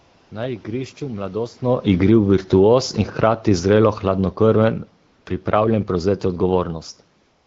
Na igrišču mladostno igriv virtuoz in hkrati zrelo hladnokrven pripravljen prevzeti odgovornost.